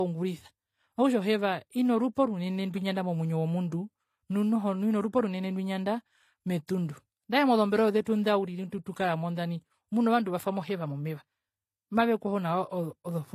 ungurisa. Okutja heva ina orupa orunene ndu injanda momuinjo womundu nu noho nu ina orupa orunene ndu injanda metundu. Andae mozomberoo zetu nda uriri ndutukara mo nai muna ovandu vatwamo oheva momeva mavekoho nazo ozo